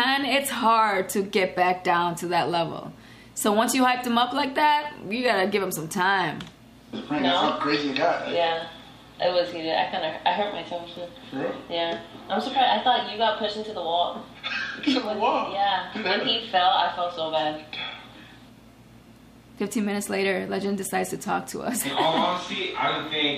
10, it's hard to get back down to that level. So once you hyped them up like that, you gotta give them some time. no. how crazy it got. Like... yeah. It was heated. I kind of I hurt myself too. Really? Yeah. I'm surprised. I thought you got pushed into the wall. into the wall. Yeah. When he fell, I felt so bad. 15 minutes later, Legend decides to talk to us. In all honesty, I didn't think